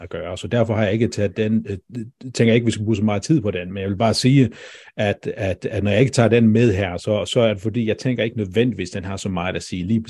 at gøre, så derfor har jeg ikke taget den, øh, øh, tænker jeg ikke, vi skal bruge så meget tid på den, men jeg vil bare sige, at, at, at når jeg ikke tager den med her, så, så er det fordi, jeg tænker ikke nødvendigvis, den har så meget at sige lige